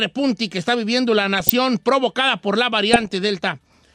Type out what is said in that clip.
repunte que está viviendo la nación provocada por la variante Delta.